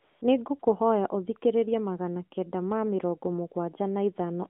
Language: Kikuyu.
nĩ ngũkũhoya ũthikĩrĩrie magana kenda ma mĩrongo mũgwanja na ithano